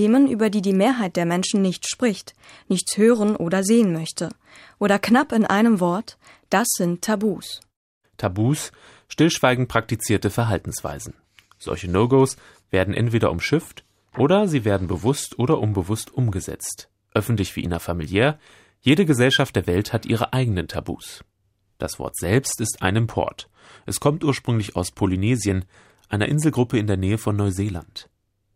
Themen, über die die Mehrheit der Menschen nicht spricht, nichts hören oder sehen möchte. Oder knapp in einem Wort, das sind Tabus. Tabus, stillschweigend praktizierte Verhaltensweisen. Solche No-Gos werden entweder umschifft oder sie werden bewusst oder unbewusst umgesetzt. Öffentlich wie innerfamiliär, jede Gesellschaft der Welt hat ihre eigenen Tabus. Das Wort selbst ist ein Import. Es kommt ursprünglich aus Polynesien, einer Inselgruppe in der Nähe von Neuseeland.